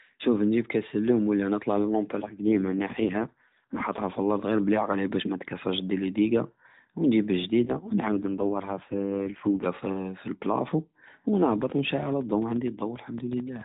شوف نجيب كش سلوم ونطلع للومبة لقديمة نحيها نحطها في الأرض غير بلعقل بش ما تتكسرش ديرلي ديقا ونجيب الجديدة ونعاود ندورها لفوقة فالبلافون ونهبط نشعل الضو عندي الضو والحمد لله